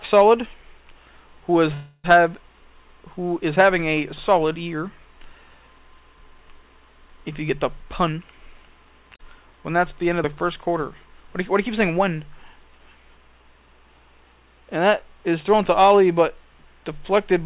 Solid, who has have who is having a solid year. If you get the pun. When that's the end of the first quarter. What do you, what do you keep saying? When? And that is thrown to Ali, but deflected